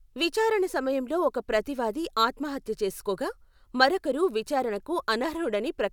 విచారణ సమయంలో ఒక ప్రతివాది ఆత్మహత్య చేసుకోగా, మరొకరు విచారణకు అనర్హుడని